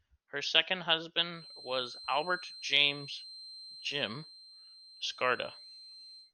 Her second husband was Albert James "Jim" Skarda.